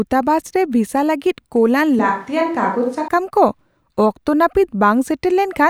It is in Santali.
ᱫᱩᱛᱟᱵᱟᱥ ᱨᱮ ᱵᱷᱤᱥᱟ ᱞᱟᱹᱜᱤᱫ ᱠᱳᱞᱟᱱ ᱞᱟᱹᱠᱛᱤᱭᱟᱱ ᱠᱟᱜᱚᱡ ᱥᱟᱠᱟᱢ ᱠᱚ ᱚᱠᱛᱚ ᱱᱟᱹᱯᱤᱛ ᱵᱟᱝ ᱥᱮᱴᱮᱨ ᱞᱮᱢᱱᱠᱷᱟᱱ